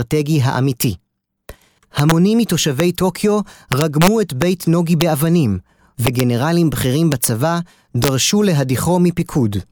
האמיתי. המונים מתושבי טוקיו רגמו את בית נוגי באבנים, וגנרלים בכירים בצבא דרשו להדיחו מפיקוד.